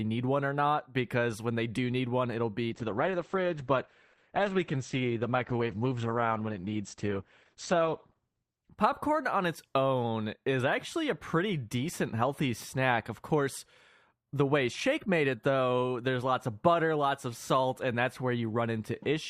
need one or not because when they do need one it'll be to the right of the fridge, but as we can see, the microwave moves around when it needs to. So, popcorn on its own is actually a pretty decent, healthy snack. Of course, the way Shake made it, though, there's lots of butter, lots of salt, and that's where you run into